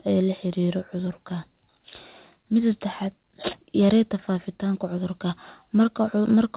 ee la xiriirta cudurkan. Mida sedexad. Yareynta faafitaanka cudurka Marka